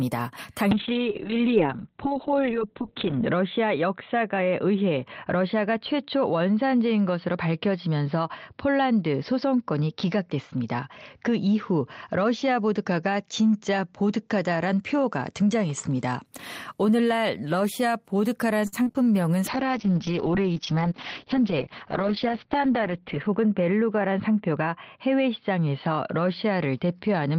당시 윌리암 포홀요푸킨 러시아 역사가에 의해 러시아가 최초 원산지인 것을 것으로 밝혀지면서 폴란드 소송권이 기각됐습니다. 그 이후 러시아 보드카가 진짜 보드카다란 표어가 등장했습니다. 오늘날 러시아 보드카란 상품명은 사라진 지 오래이지만 현재 러시아 스탄다르트 혹은 벨루가란 상표가 해외 시장에서 러시아를 대표하는